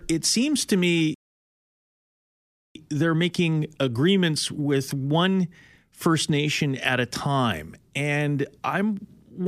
it seems to me they're making agreements with one First Nation at a time. And I